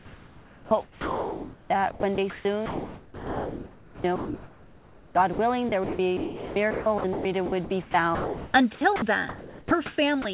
hopeful that one day soon, um, you know, God willing, there would be a miracle and Rita would be found. Until then, her family